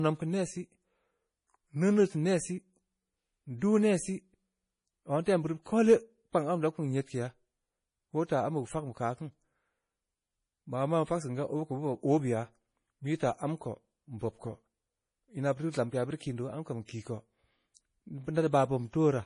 nom keu neh sih, nneu ngeud keu neh sih, nduu neh sih, zongha nteu em beuri koole, kpang ambe da kum nyedkeya, obeu ko beu teu ta ambe fagn be keu aah kin, bah mara meu fag seun gaa, obeu ko bu bob obeubeya, beu ii taa amko nbob ko, ina bueri, lamkeya beuri kin di, amko kii ko, nda baa bob tuu wora,